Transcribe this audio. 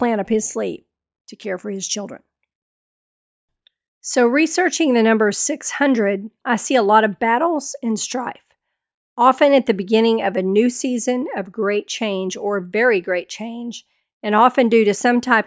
plan up his sleeve to care for his children. So, researching the number 600, I see a lot of battles and strife, often at the beginning of a new season of great change or very great change, and often due to some type